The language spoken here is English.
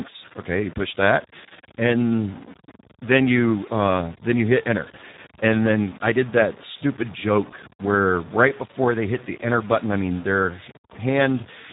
drinks. Okay, you push that, and then you uh, then you hit enter, and then I did that stupid joke where right before they hit the enter button, I mean their hand